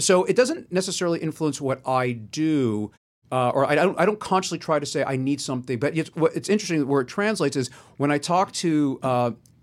so it doesn't necessarily influence what I do. Uh, or I, don't, I don't consciously try to say I need something, but it's, it's interesting where it translates is when I talk to uh,